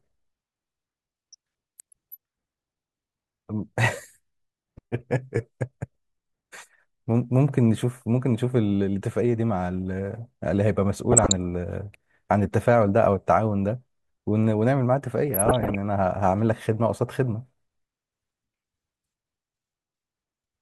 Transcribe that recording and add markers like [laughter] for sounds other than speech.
[laughs] مم- ممكن نشوف ممكن نشوف ال- الاتفاقيه دي مع ال- اللي هيبقى مسؤول عن ال... عن التفاعل ده او التعاون ده ون... ونعمل معاه اتفاقيه اه يعني انا ه- هعمل لك خدمه قصاد خدمه